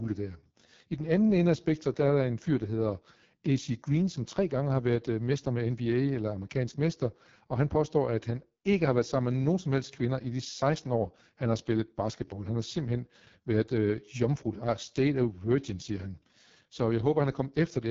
der. I den anden ende af spektret, der er der en fyr, der hedder AC Green, som tre gange har været øh, mester med NBA eller amerikansk mester, og han påstår, at han ikke har været sammen med nogen som helst kvinder i de 16 år, han har spillet basketball. Han har simpelthen været øh, jomfru, ah, state of virgin, siger han. Så jeg håber, han er kommet efter det,